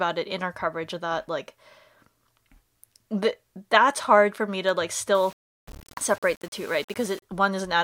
about it in our coverage of that like th- that's hard for me to like still separate the two right because it one is an